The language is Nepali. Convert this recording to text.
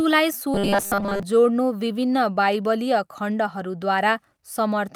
सूर्यसँग जोड्नु विभिन्न बाइबलीय खण्डहरूद्वारा समर्थित